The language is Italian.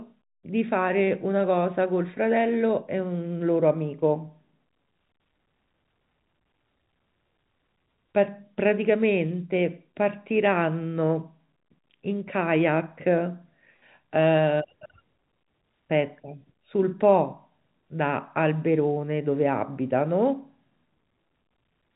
di fare una cosa col fratello e un loro amico. par- praticamente partiranno in kayak, eh, aspetta, sul Po da Alberone dove abitano,